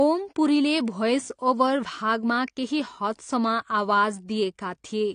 ओम पुरीले voice over भागमा केही हदसम्म आवाज दिएका थिए।